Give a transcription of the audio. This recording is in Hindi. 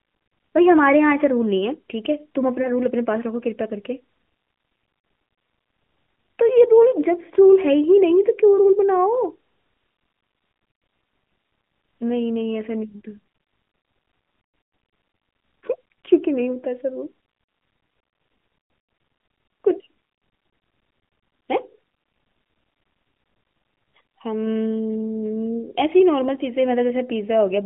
भाई हमारे यहाँ ऐसा रूल नहीं है ठीक है तुम अपना रूल अपने पास रखो कृपया करके तो ये रूल जब रूल है ही नहीं तो क्यों रूल बनाओ नहीं नहीं ऐसा नहीं होता क्योंकि नहीं होता ऐसा रूल कुछ है हम ऐसी नॉर्मल चीजें मतलब जैसे पिज्जा हो गया